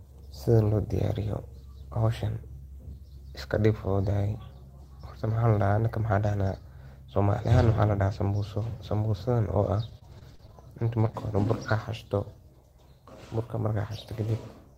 Si howsha loo diyaariyo si habboon, waxaa muhiim ah in marka hore la fahmo ujeedada howsha iyo waxa laga filayo. Kadib, waa in la sameeyo qorshe cad oo qeexaya talaabooyinka la raacayo, waqtiga loo